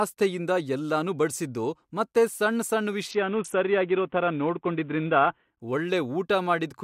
ಆಸ್ಥೆಯಿಂದ ಎಲ್ಲನೂ ಬಡ್ಸಿದ್ದು ಮತ್ತೆ ಸಣ್ ಸಣ್ ವಿಷ್ಯನೂ ಸರ್ಯಾಗಿರೋ ಥರ ನೋಡ್ಕೊಂಡಿದ್ರಿಂದ ಒಳ್ಳೆ ಊಟ ಮಾಡಿದ್